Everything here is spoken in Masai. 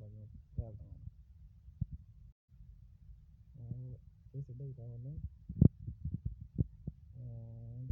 kesidai taa oleng